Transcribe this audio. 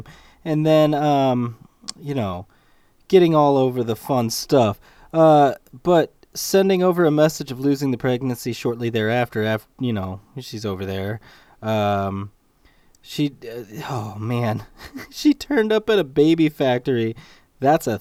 And then, um, you know, getting all over the fun stuff. Uh, but sending over a message of losing the pregnancy shortly thereafter, after, you know, she's over there. Um, she, uh, oh man, she turned up at a baby factory. That's a